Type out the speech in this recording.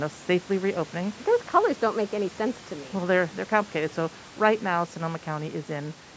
know safely reopening. Those colors don't make any sense to me. Well, they're they're complicated. So right now, Sonoma County is in